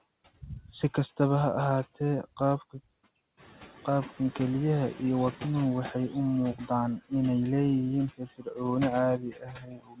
Si kastaba ha ahaatee, qaabkan, kelyaha iyo wadnuhu waxay u muuqdaan inay leeyihiin firfircooni caadi ah oo u dhow.